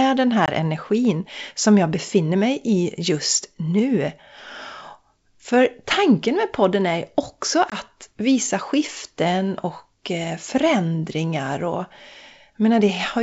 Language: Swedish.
den här energin som jag befinner mig i just nu. För tanken med podden är också att visa skiften och eh, förändringar och jag menar, det har